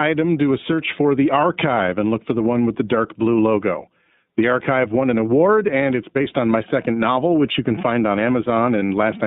Item, do a search for The Archive and look for the one with the dark blue logo. The Archive won an award, and it's based on my second novel, which you can find on Amazon. And last I